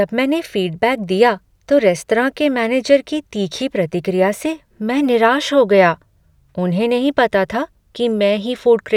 मैंने फीडबैक दी तो रेस्तरां के मैनेजर की तीखी प्रतिक्रिया से मैं निराश हो गया। उन्हें नहीं पता था कि मैं ही फूड